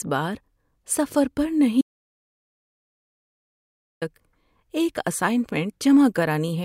بار سفر پر نہیں تک ایک اسائنمنٹ جمع کرانی ہے۔